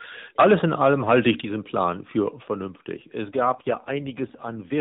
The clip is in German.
Alles in allem halte ich diesen Plan für vernünftig. Es gab ja einiges an